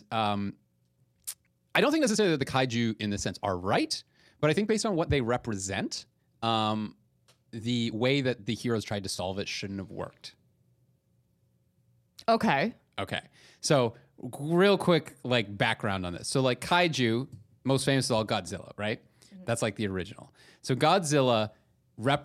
um, I don't think necessarily that the kaiju in this sense are right, but I think based on what they represent, um, the way that the heroes tried to solve it shouldn't have worked. Okay. Okay. So real quick like background on this. So like kaiju, most famous of all Godzilla, right? That's like the original. So Godzilla